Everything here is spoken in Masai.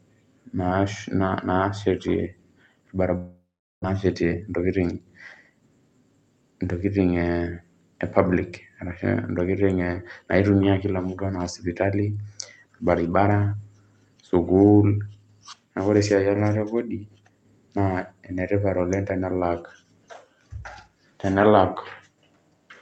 naashetie irbaribarani naashetie intokiting e public, arashu intokiting naitumia kila mtu anaa sipitali, orbaribara, sukuul, neeku ore esiai elaata ekodi, naa enetipat oleng tenelak, tenelak